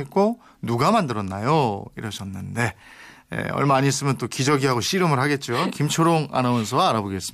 사용했고 누가 만들었나요? 이러셨는데 예, 얼마 안 있으면 또 기저귀하고 씨름을 하겠죠. 김초롱 아나운서와 알아보겠습니다.